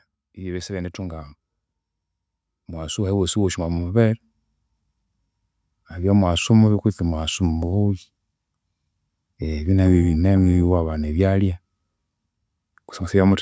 ibyabya isibyendithunga mughasu wosiwosi omwamubiri. Abe mughasu mubi kwitsi mughasu mubuya. Ebyo nabyo binemu iwabana ebyalya kusangwa sibyamuthina